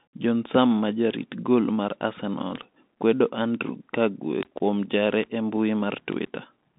John Sam ma jarit gol mar Arsenal kwedo Andrew Kagwe kuom jare e mbui mar Twitter